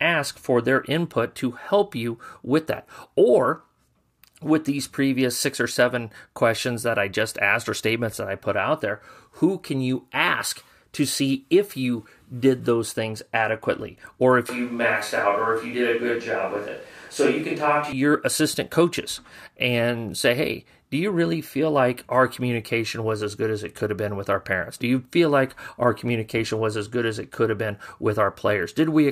ask for their input to help you with that or with these previous six or seven questions that I just asked or statements that I put out there, who can you ask to see if you did those things adequately or if you maxed out or if you did a good job with it. So you can talk to your assistant coaches and say, hey, do you really feel like our communication was as good as it could have been with our parents? Do you feel like our communication was as good as it could have been with our players? Did we